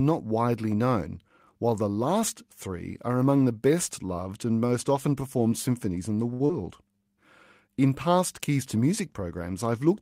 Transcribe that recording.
not widely known, while the last three are among the best loved and most often performed symphonies in the world. In past Keys to Music programs, I've looked